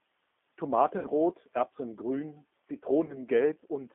Tomatenrot, erbsengrün, zitronengelb und